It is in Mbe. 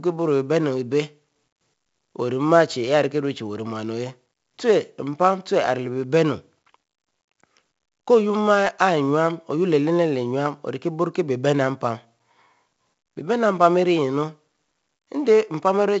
orieh mu air mu ahieh, ute mpan ute irilehbinnu ibieh, ko wuro mu arieh enuieh obukiboro biebenu-mpan,